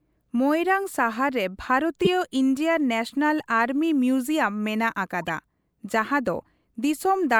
ᱢᱚᱭᱨᱟᱝ ᱥᱟᱦᱟᱨ ᱨᱮ ᱵᱷᱟᱨᱚᱛᱤᱭᱚ ᱤᱱᱰᱤᱭᱟᱱ ᱱᱮᱥᱱᱟᱞ ᱟᱨᱢᱤ ᱢᱤᱣᱡᱤᱭᱟᱢ ᱢᱮᱱᱟᱜ ᱟᱠᱟᱫᱟ, ᱡᱟᱦᱟᱸ ᱫᱚ ᱫᱤᱥᱚᱢ